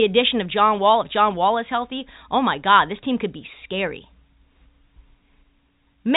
addition of John Wall. If John Wall is healthy, oh my God, this team could be scary.